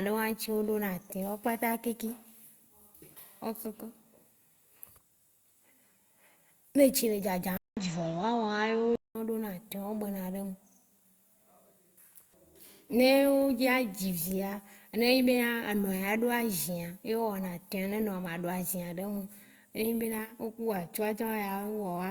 ɖe wa ŋtsi wo ɖo na atɔe, wo kpata keke. Ne etsi le dzadza a avivɔ le wawa yeo o tsã o ɖo na atɔe o gbɔna ɖe me. Ne o dza dzi via, ne enyi be na amea la ɖo azia, e o wɔna atɔea ne nɔa ɖo azi ɖe eme, ne enyi be na wo ku wa tɔ oya wɔ